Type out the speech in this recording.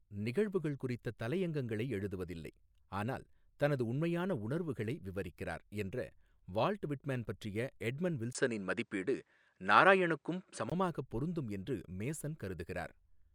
நிகழ்வுகள் குறித்த தலையங்கங்களை எழுதுவதில்லை, ஆனால் தனது உண்மையான உணர்வுகளை விவரிக்கிறார், என்ற வால்ட் விட்மேன் பற்றிய எட்மண்ட் வில்சனின் மதிப்பீடு, நாராயணுக்கும் சமமாகப் பொருந்தும் என்றும் மேசன் கருதுகிறார்.